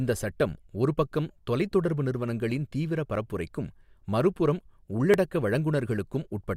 இந்த சட்டம் ஒரு பக்கம் தொலைத்தொடர்பு நிறுவனங்களின் தீவிர பரப்புரைக்கும் மறுபுறம் உள்ளடக்க வழங்குநர்களுக்கும்